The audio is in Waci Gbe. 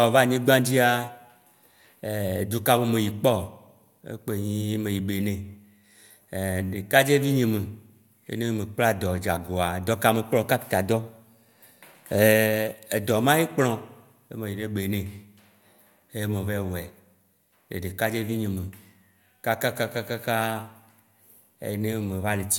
va anyigba dzia, dzu ka me me yi kpɔ? Ye kpoe nyi be me yi me Benin. Ein ɖekadzevi nye me yi ne me kpla dɔ dzagoa, dɔ ka me kplao kapinta dɔ. Edɔ ma ye kplɔm ye me yi ɖe Benin ye me vayi wɔe le ɖekadzevi nye me kakakakakakaa eyi ne me va le tsi